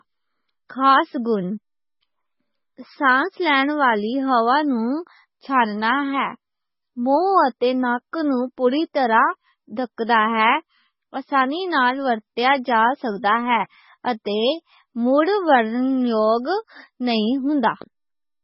خاص گُن، سانس لینے والی ہوا نوں چھانݨ کرنا ہے۔ منہ اتے ناک نوں پوری طرح ڈھانپدا ہے۔ وکھری نال ورتیا جا سکدا ہے۔ اتے مُڑ وار وی نا جوگ ہوندا۔